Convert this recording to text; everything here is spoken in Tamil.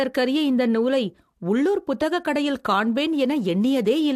இந்த நூலை, உள்ளூர் புத்தகக் கடையில் காண்பேன் என எண்ணியதேயில்லை.